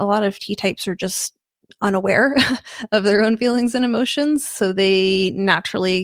lot of T types are just unaware of their own feelings and emotions. So they naturally